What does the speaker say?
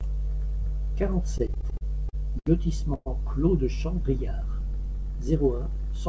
quarante-sept lotissement Clos de Champ-Vrillard, zéro un, cent